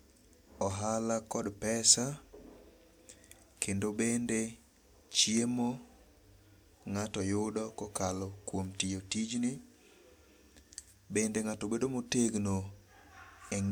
Ohala kod pesa, kendo bende chiemo ng'ato yudo kokalo kwo tio tijni. Bende ng'ato bedo motegno e